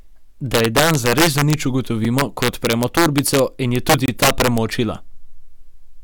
Da je dan zares zanič, ugotovimo, ko odpremo torbico in je tudi ta premočila.